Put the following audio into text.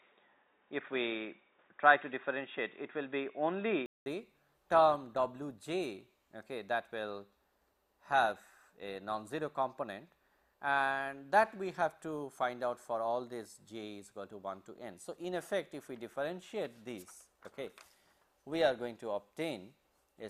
If we try to differentiate it will be only the term w j okay, that will have a non-zero component and that we have to find out for all this j is equal to 1 to n. So, in effect if we differentiate these okay, we are going to obtain a